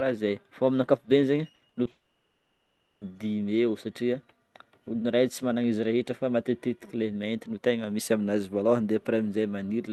karaha zay. Fô amin'ny ankapobeny zegny, lokon'ny amin'ny dimy satria olona ray tsy managna izy rehetra fa matetitetiky le mainty no tegna misy amin'azy voalohany de après amin'jay maniry